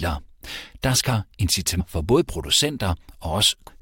Der incitamenter for både producenter og også